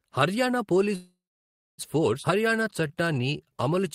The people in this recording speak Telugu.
హర్యానా పోలీస్ ఫోర్స్ హర్యానా చట్టాన్ని అమలు